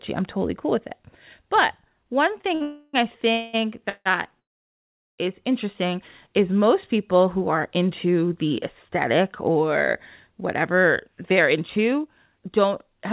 I'm totally cool with it. But one thing I think that is interesting is most people who are into the aesthetic or whatever they're into don't have